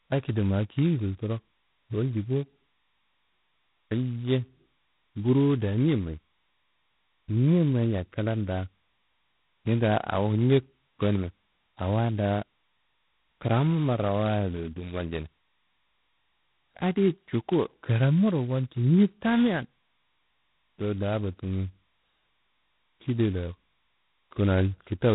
akedo ma kiyin gulturo walji bo. Ayiye browo da ñea mayi, ñea mayi da klan da awo ñea gonimia awo da kramu marrawayiduro dun waljine. Adiyi cukowo kramuro walju ñe tamia, towo daaba timi kida la kuna kitawu